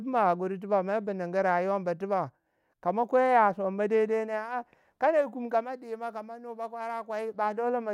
pima hakuri tiba, mer bu ningu rayuwa bur tiba. Ka mo kwei ya somma dai dai nei a, kar yi kuma ka ma dima ka ma nui bakwara kwei. ba dole mo